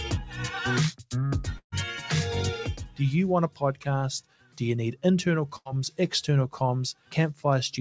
Do you want a podcast? Do you need internal comms, external comms? Campfire